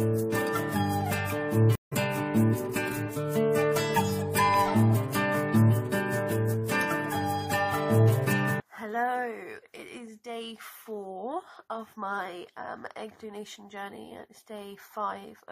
of my um, egg donation journey. It's day five